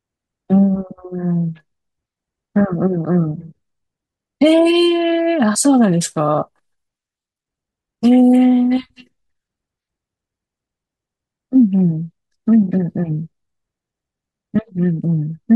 うんうんうんうん。へえ、あ、そうなんですか。へえ、うんうん。うんうんうん。うんうんうん。う